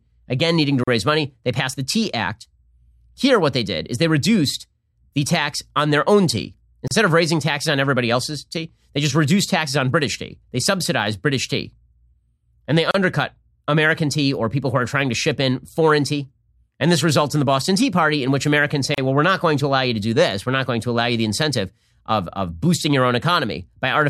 again needing to raise money, they passed the Tea Act. Here, what they did is they reduced the tax on their own tea. Instead of raising taxes on everybody else's tea, they just reduce taxes on British tea. They subsidize British tea. And they undercut American tea or people who are trying to ship in foreign tea. And this results in the Boston Tea Party, in which Americans say, well, we're not going to allow you to do this. We're not going to allow you the incentive of, of boosting your own economy by